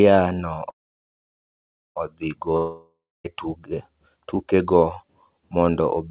no idhi gol tuke go mondo